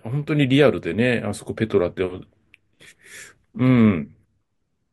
本当にリアルでね、あそこペトラって、うん。